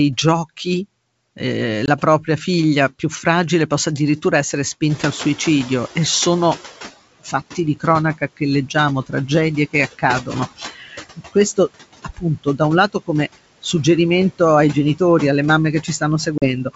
giochi eh, la propria figlia più fragile possa addirittura essere spinta al suicidio e sono fatti di cronaca che leggiamo, tragedie che accadono. Questo appunto da un lato come suggerimento ai genitori, alle mamme che ci stanno seguendo